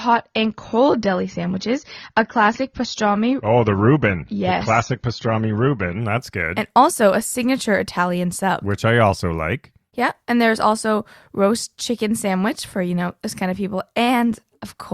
hot and cold deli sandwiches, a classic pastrami. Oh, the Reuben. Yes. The classic pastrami Reuben. That's good. And also a signature Italian sub. Which I also like. Yeah. And there's also roast chicken sandwich for, you know, this kind of people. And of